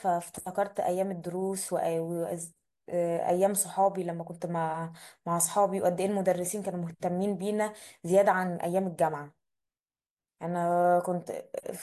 فافتكرت ايام الدروس وايام صحابي لما كنت مع مع صحابي وقد ايه المدرسين كانوا مهتمين بينا زياده عن ايام الجامعه انا كنت